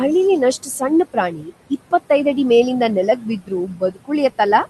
ಅಳಿಲಿನಷ್ಟ್ ಸಣ್ಣ ಪ್ರಾಣಿ ಇಪ್ಪತೈದು ಅಡಿ‌ ಮೇಲಿಂದ ನೆಲಕ್ ಬಿದ್ರೂ ಬದ್ಕುಳಿಯತ್ತಲ,